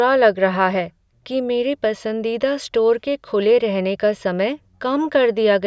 लग रहा है कि मेरे पसंदीदा स्टोर के खुले रहने का समय कम कर दिया